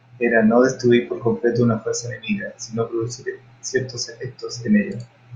Era no destruir por completo una fuerza enemiga, sino producir ciertos efectos en ella.